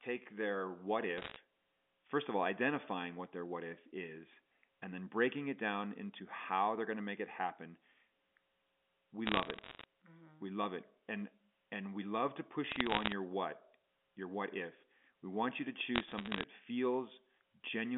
take their what if, first of all, identifying what their what if is, and then breaking it down into how they're going to make it happen. We love it. Mm-hmm. We love it. And and we love to push you on your what your what if. We want you to choose something that feels